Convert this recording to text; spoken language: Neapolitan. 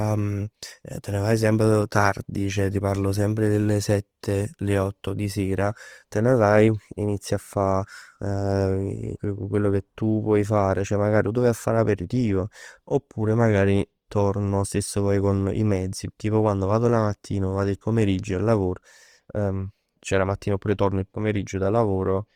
Te ne vai semp tardi, ceh ti parlo sempre delle sette, le otto di sera. Te ne vaje, inizi a fa quello che tu vuoi fare. Ceh magari o ti vaje a fa l'aperitivo, oppure magari torno stesso poi con i mezzi. Pecchè ij pò quando vado la mattina o vado il pomeriggio a lavoro. Ceh la mattina, oppure torno il pomeriggio da lavoro,